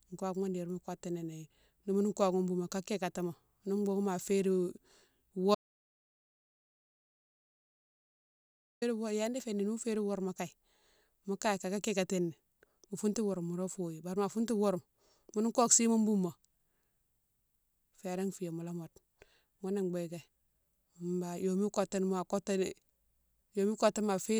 kokouma nirema kokou nini, ni ghounou kokouma boumo ka kékatimo ni boughoune ma férine wourma férine wourma yadi féni, nimo férine woure ma kaye mo kaye kaka kikatini mo foutou wourma mola foyine bari ma fountou wourma ghoune koke si ghoune boumo férin fiyé mola mode ghounné bigué bane yomé mo kotini ma kotini, yomé kotouni ma